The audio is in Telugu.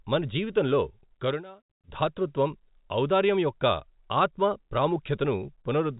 మన జీవితంలో కరుణ, దాతృత్వం, ఔధార్యం యొక్క ఆత్మ, ప్రాముఖ్యతను